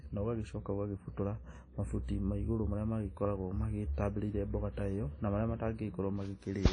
na ũgagĩcoka ũgagĩbuta mabuti ma igũrũ marĩa magĩkoragwo magĩtambĩrĩire mboga ta ĩyo. Na marĩa matangĩgĩkorwo magĩkĩrĩo,